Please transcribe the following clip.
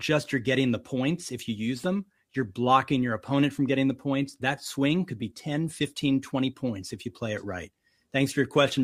just you're getting the points if you use them, you're blocking your opponent from getting the points. That swing could be 10, 15, 20 points if you play it right. Thanks for your question,